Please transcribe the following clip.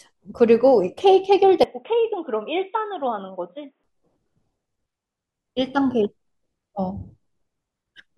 그리고 이 케이크 해결됐고, 케이크는 그럼 1단으로 하는 거지? 1단 케이크. 어.